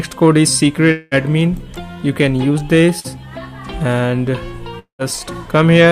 code is secret admin you can use this and just come here